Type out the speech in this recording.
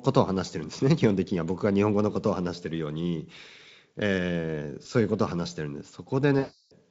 ことを話してるんですね基本的には僕が日本語のことを話してるようにえー、そういうことを話してるんですそこで